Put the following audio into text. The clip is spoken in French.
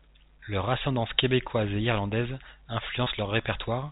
Leur ascendance québécoise et irlandaise influence leur répertoire,